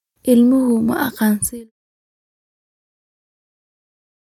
Ilmuhu ma yaqaan sida loo dhaqo wejiga.